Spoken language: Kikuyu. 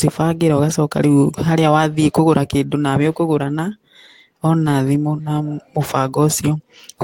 ũgacibangĩra ũgacoka rĩu harĩa wathiĩ kũgũra kĩndũ nawe ũkũgũra na ona wĩna mũbango ũcio.